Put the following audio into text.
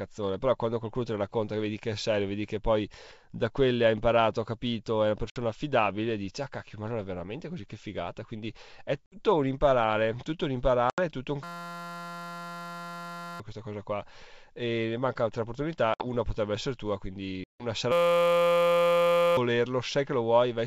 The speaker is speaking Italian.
cazzone però quando qualcuno te le racconta che vedi che è serio vedi che poi da quelle ha imparato ha capito è una persona affidabile dici ah cacchio ma non è veramente così che figata quindi è tutto un imparare tutto un imparare tutto un questa cosa qua e manca altre opportunità una potrebbe essere tua quindi una sarà volerlo sai che lo vuoi vai